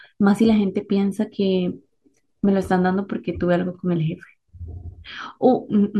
más si la gente piensa que me lo están dando porque tuve algo con el jefe. O, mm,